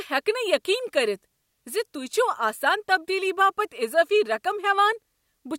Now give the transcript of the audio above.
ہٮ۪کہٕ نہٕ یقین کٔرتھ ز تُہۍ چھو آسان تبدیلی باپتھ اضٲفی رقم ہٮ۪وان۔ بہٕ